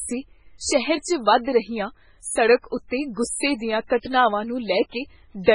ਵਾਸੀ ਸ਼ਹਿਰ 'ਚ ਵਧ ਰਹੀਆਂ ਸੜਕ ਉੱਤੇ ਗੁੱਸੇ ਦੀਆਂ ਘਟਨਾਵਾਂ ਨੂੰ ਲੈ ਕੇ